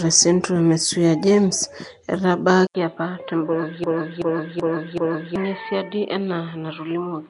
esindirom eSwyer James etabaaski apa temborikinoto esiadi enaa enatolimuoki.